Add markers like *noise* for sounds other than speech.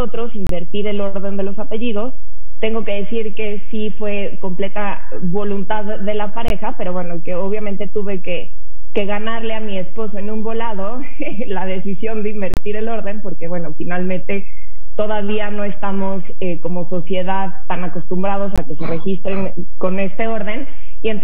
nosotros invertir el orden de los apellidos. Tengo que decir que sí fue completa voluntad de la pareja, pero bueno, que obviamente tuve que que ganarle a mi esposo en un volado *laughs* la decisión de invertir el orden, porque bueno, finalmente todavía no estamos eh, como sociedad tan acostumbrados a que se registren con este orden. Y